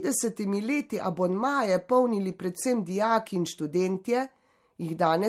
tridesetimi leti abonmaje polnili predvsem dijaki in študentje, jih danes